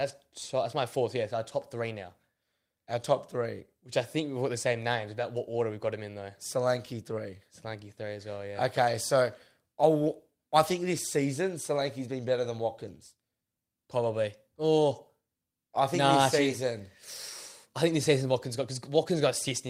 that's so that's my fourth. Yeah, so our top three now, Our top three, which I think we've got the same names. About what order we've got him in though. Solanke three. Solanke three as well. Yeah. Okay, so I I think this season Solanke's been better than Watkins. Probably. Oh, I think Nah, this season I think this season Watkins got because Watkins got assists in